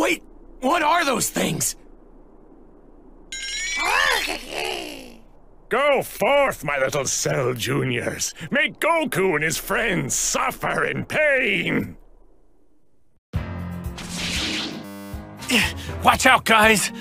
Wait, what are those things? Go forth, my little Cell Juniors! Make Goku and his friends suffer in pain! Watch out, guys!